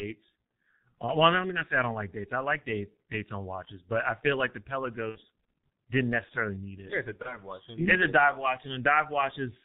dates. Uh, well, I don't mean I say I don't like dates. I like dates dates on watches, but I feel like the Pelagos didn't necessarily need it. Yeah, it's a dive watch. It's a dive watch, and dive watches